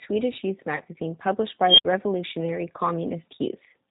Swedish youth magazine published Revolutionary Communist Youth.